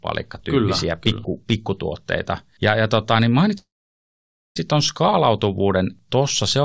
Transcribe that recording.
rakennuspalikkatyyppisiä kyllä, pikku, kyllä. pikkutuotteita. Ja, ja tota, niin mainitsit tuon skaalautuvuuden tuossa. Se